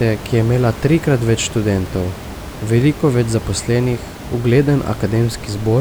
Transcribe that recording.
ki je imela trikrat več študentov, veliko več zaposlenih, ugleden akademski zbor,